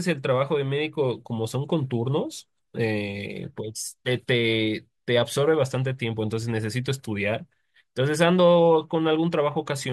el trabajo de médico, como son con turnos, eh, pues te, te, te absorbe bastante tiempo, entonces necesito estudiar. Entonces ando con algún trabajo